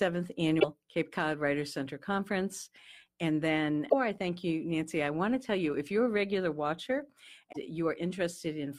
annual Cape Cod Writers Center Conference. And then before I thank you, Nancy, I want to tell you if you're a regular watcher you are interested in